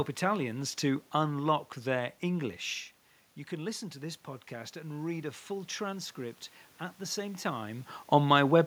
Italians to unlock their English. You can listen to this podcast and read a full transcript at the same time on my